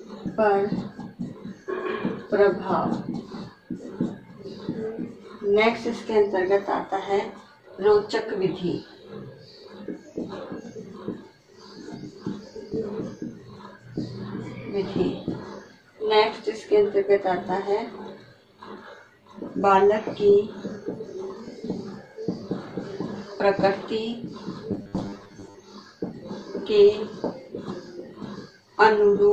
पर प्रभाव नेक्स्ट इसके अंतर्गत आता है रोचक विधि विधि नेक्स्ट इसके अंतर्गत आता है बालक की प्रकृति के अनुरूप